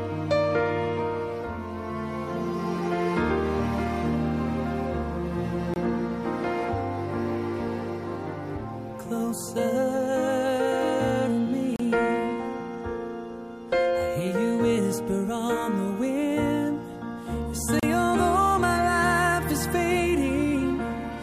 is fading,